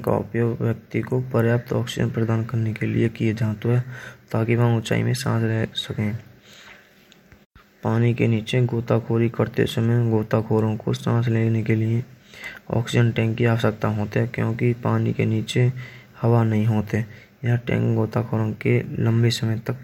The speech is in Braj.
का उपयोग व्यक्ति को प्राप्त ऑक्सीजन प्रदान करने के लिए कियो जातो हैं ताकि वो ऊँचाई में सांस ले सके। पानी के नीचे गोटाखोरी करते समय गोटाखोरों को सांस लेने के लिए ऑक्सीजन टैंक की आवश्यकता होत है क्योंकि पानी के नीचे हवा नहीं हैं। यह टैंक गोटाखोरों के लंबे समय तक